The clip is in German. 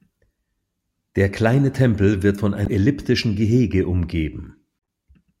Der kleine Tempel wird von einem elliptischen Gehege umgeben.